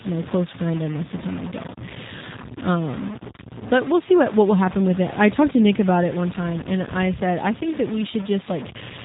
my close friend, I most of the time I don't. Um, but we'll see what what will happen with it. I talked to Nic about it one time, and I said I think that we should just like